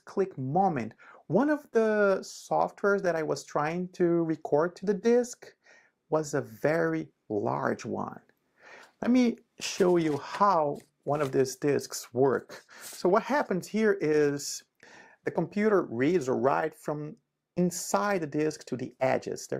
click moment. One of the softwares that I was trying to record to the disk was a very large one. Let me show you how one of these disks work. So what happens here is the computer reads or writes from inside the disk to the edges. There's